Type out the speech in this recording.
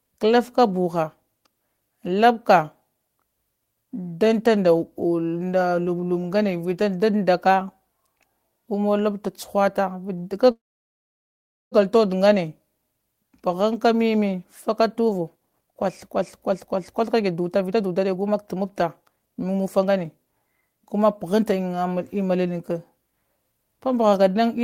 kalfka buha lapka dakka nda lublubi kogane vita dandaka gumollowo lapta chuhatta kagolo wo toɗɗ nganede mbahanta anmimi fafka ta uvu kuth kuth kuth kagede dutta vita dudade gumak tambta an emini tah nganede gumaƙ pahanta an emi liniki pappahaka da